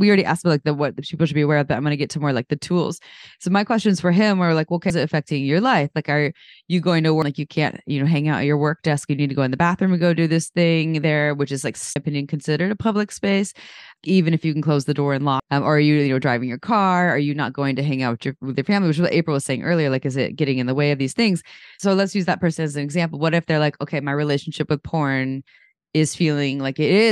we already asked about like the what people should be aware of, but I'm going to get to more like the tools. So my questions for him were like, okay, is it affecting your life? Like, are you going to work like you can't, you know, hang out at your work desk? You need to go in the bathroom and go do this thing there, which is like still, opinion, considered a public space, even if you can close the door and lock Um, or are you, you know, driving your car? Are you not going to hang out with your, with your family? Which is what April was saying earlier. Like, is it getting in the way of these things? So let's use that person as an example. What if they're like, okay, my relationship with porn is feeling like it is